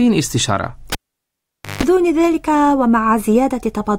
استشارة غضون ذلك ومع زيادة